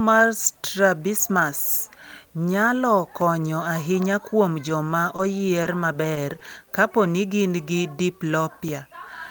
mar Strabismus nyalo konyo ahinya kuom joma oyier maber kapo ni gin gi diplopia